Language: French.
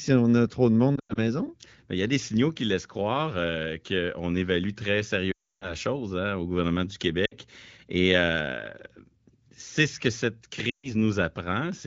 si on a trop de monde dans la maison? Ben, il y a des signaux qui laissent croire euh, qu'on évalue très sérieusement chose hein, au gouvernement du Québec. Et euh, c'est ce que cette crise nous apprend, c'est